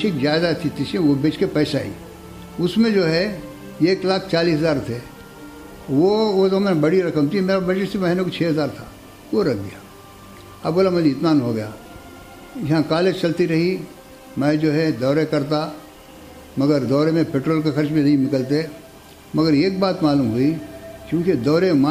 शिक ज़्यादा थी तीसरे वो बेच के पैसा आई उसमें जो है एक लाख चालीस हज़ार थे वो वो तो मैंने बड़ी रकम थी मेरा बजट से महीने को छः हज़ार था वो रख दिया अब बोला मुझे इतना हो गया यहाँ कॉलेज चलती रही मैं जो है दौरे करता मगर दौरे में पेट्रोल के खर्च भी नहीं निकलते मगर एक बात मालूम हुई क्योंकि दौरे